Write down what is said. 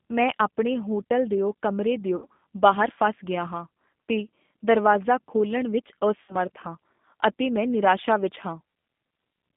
ਮੈਂ ਆਪਣੇ ਹੋਟਲ ਦਿਓ ਕਮਰੇ ਦਿਓ ਬਾਹਰ ਫਸ ਗਿਆ ਹਾਂ ਤੇ ਦਰਵਾਜ਼ਾ ਖੋਲ੍ਹਣ ਵਿੱਚ ਅਸਮਰੱਥ ਹਾਂ ਅਤੇ ਮੈਂ ਨਿਰਾਸ਼ਾ ਵਿੱਚ ਹਾਂ।